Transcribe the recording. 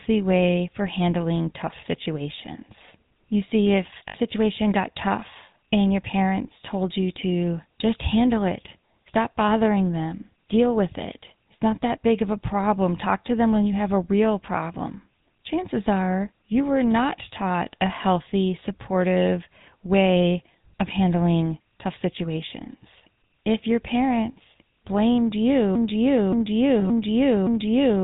way for handling tough situations? You see, if a situation got tough and your parents told you to just handle it, stop bothering them, deal with it, it's not that big of a problem, talk to them when you have a real problem, chances are you were not taught a healthy, supportive way of handling tough situations. If your parents blamed you, probably